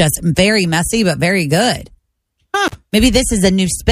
just very messy, but very good. Huh. Maybe this is a new spin